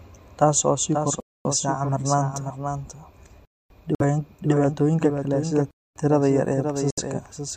taas oo sii kordhisa camirnaanta. Dhibaatooyinka kale sida tirada yar ee basaska